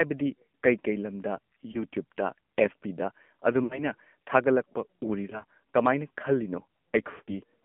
ꯍꯥꯏꯕꯗꯤ ꯀꯩ ꯀꯩ ꯂꯝꯗ ꯌꯨꯇ꯭ꯌꯨꯕꯇ ꯑꯦꯐ ꯕꯤꯗ ꯑꯗꯨꯃꯥꯏꯅ ꯊꯥꯒꯠꯂꯛꯄꯗ ꯎꯔꯤꯔꯥ ꯀꯃꯥꯏꯅ ꯈꯜꯂꯤꯅꯣ ꯑꯩꯈꯣꯏꯒꯤ